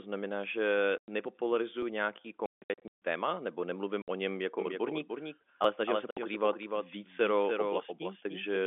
znamená, že nepopularizuju nějaký konkrétní téma nebo nemluvím o něm jako odborník, ale snažím se pokrývat vícero oblastí, takže